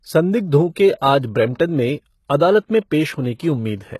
संदिग्धों के आज ब्रैम्पटन में अदालत में पेश होने की उम्मीद है।